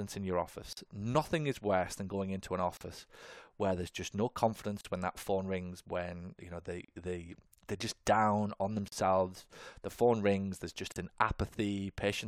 in your office. Nothing is worse than going into an office where there's just no confidence when that phone rings, when, you know, they, they, they're just down on themselves. The phone rings, there's just an apathy. Patients